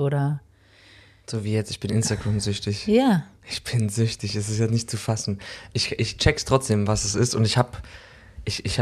oder? So wie jetzt, ich bin Instagram-süchtig. Ja. Ich bin süchtig, es ist ja nicht zu fassen. Ich, ich check's trotzdem, was es ist und ich hab, ich, ich